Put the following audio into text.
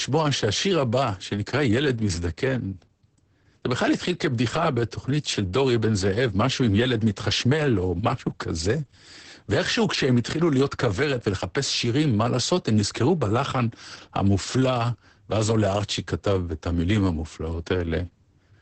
לשמוע שהשיר הבא, שנקרא ילד מזדקן, זה בכלל התחיל כבדיחה בתוכנית של דורי בן זאב, משהו עם ילד מתחשמל או משהו כזה. ואיכשהו כשהם התחילו להיות כוורת ולחפש שירים, מה לעשות, הם נזכרו בלחן המופלא, ואז עולה ארצ'י כתב את המילים המופלאות האלה.